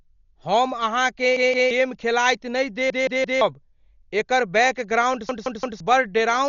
हम अहाँकेँ ई गेम खेलाइत नहि देखि सकब। एकर बैकग्राउन्ड सङ्गीत बड़ डेराउन